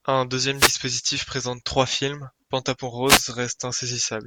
Un deuxième dispositif présente trois films, Pantapon Rose reste insaisissable.